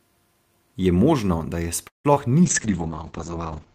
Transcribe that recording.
Je možno, da je sploh ni skrivoma opazoval?